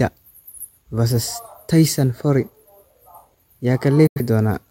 vs. Tyson Fury, yaa ka leefi doona